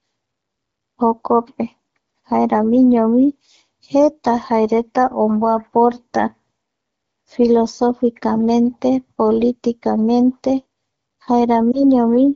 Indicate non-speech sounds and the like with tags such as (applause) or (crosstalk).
jokope (noise) jaeramiñovi (noise) jeta jaereta (noise) omoaportaa (noise) filosícamente, políticamente, (noise) jaeramiñovi